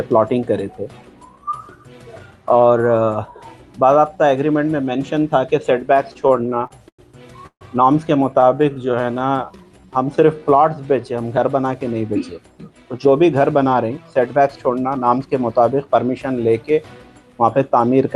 plotting करे थे और बाबा एग्रीमेंट में मेंशन था कि सेटबैक्स छोड़ना नॉर्म्स के मुताबिक जो है ना हम सिर्फ प्लॉट्स बेचे हम घर बना के नहीं बेचे तो जो भी घर बना रहे सेटबैक्स छोड़ना नाम्स के मुताबिक परमिशन लेके वहाँ पे तामीर